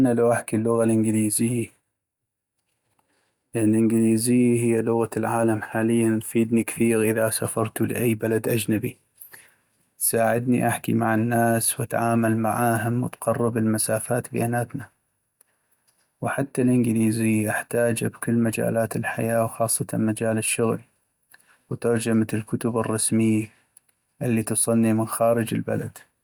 لو احكي اللغة الانكليزية ، لأن الإنكليزي هي لغة العالم حالياً ، وتفيدني كثيغ اذا سافرتو لاي بلد أجنبي ، تساعدني احكي مع الناس وتعامل معاهم وتقرب المسافات بيناتنا ، وحتى الإنكليزي احتاجه بكل مجالات الحياة وخاصة مجال الشغل وترجمة الكتب الرسمي الي تصلني من خارج البلد.